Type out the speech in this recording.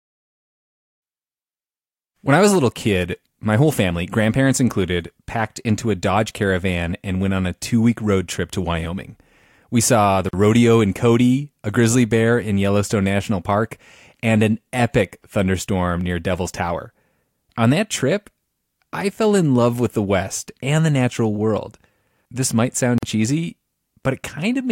When I was a little kid, my whole family, grandparents included, packed into a Dodge Caravan and went on a two week road trip to Wyoming. We saw the rodeo in Cody, a grizzly bear in Yellowstone National Park, and an epic thunderstorm near Devil's Tower. On that trip, I fell in love with the West and the natural world. This might sound cheesy, but it kind of